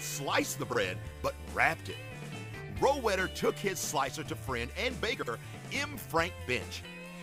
sliced the bread, but wrapped it. Rohwedder took his slicer to friend and baker M. Frank Bench.